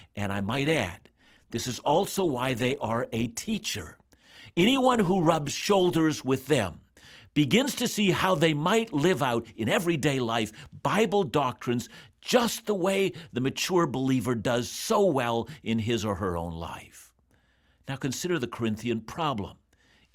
And I might add, this is also why they are a teacher. Anyone who rubs shoulders with them begins to see how they might live out in everyday life Bible doctrines just the way the mature believer does so well in his or her own life. Now consider the Corinthian problem.